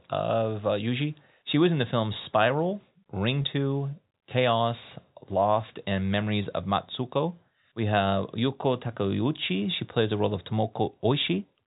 of uh, Yuji. She was in the film Spiral, Ring 2, Chaos, Loft, and Memories of Matsuko. We have Yuko Takeuchi. She plays the role of Tomoko Oishi.